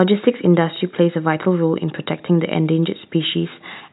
logistics industry plays a vital role in protecting the endangered species